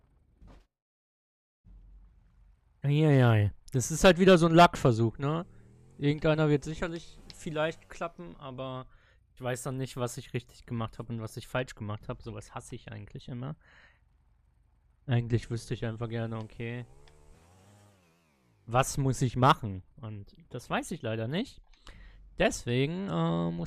Eieiei. Das ist halt wieder so ein Lackversuch, ne? Irgendeiner wird sicherlich vielleicht klappen, aber ich weiß dann nicht, was ich richtig gemacht habe und was ich falsch gemacht habe. Sowas hasse ich eigentlich immer. Eigentlich wüsste ich einfach gerne, okay, was muss ich machen? Und das weiß ich leider nicht. Deswegen äh, muss